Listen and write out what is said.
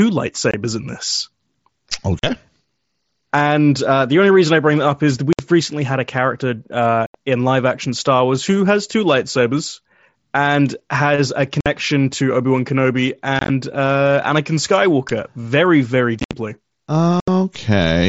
lightsabers in this. Okay. And uh, the only reason I bring that up is we've recently had a character uh, in live action Star Wars who has two lightsabers and has a connection to Obi Wan Kenobi and uh, Anakin Skywalker very, very deeply. Okay